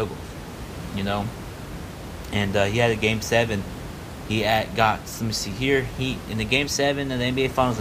goals, you know? And uh, he had a game seven. He at, got, let me see here. He In the game seven of the NBA Finals